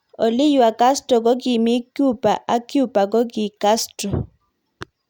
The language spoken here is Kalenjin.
Oliywa Castro kokimi Cuba ak Cuba koki Castro.